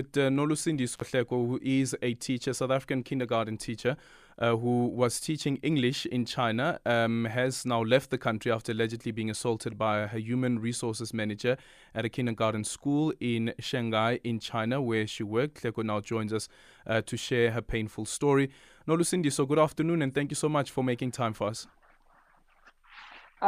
with uh, Nolusindiso Hleko, who is a teacher, South African kindergarten teacher, uh, who was teaching English in China, um, has now left the country after allegedly being assaulted by her human resources manager at a kindergarten school in Shanghai, in China, where she worked. Hleko now joins us uh, to share her painful story. Nolusindiso, good afternoon, and thank you so much for making time for us.